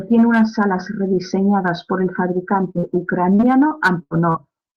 tiene unas alas rediseñadas por el fabricante ucraniano Antonov.